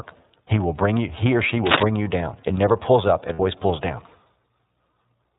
work. He will bring you, he or she will bring you down. It never pulls up, it always pulls down.